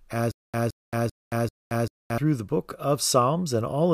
as through the book of Psalms and all of